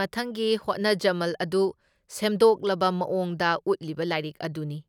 ꯃꯊꯪꯒꯤ ꯍꯣꯠꯅꯖꯃꯜ ꯑꯗꯨ ꯁꯦꯝꯗꯣꯛꯂꯕ ꯃꯑꯣꯡꯗ ꯎꯠꯂꯤꯕ ꯂꯥꯏꯔꯤꯛ ꯑꯗꯨꯅꯤ꯫